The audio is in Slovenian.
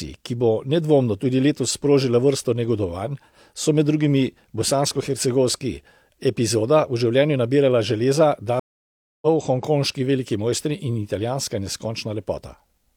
ki bo nedvomno tudi letos sprožila vrsto negodovanj, so med drugim bosanskohercegovski Epizoda v življenju nabiralca železa, Lov, hongkonški Veliki mojster in italijanska Neskončna lepota.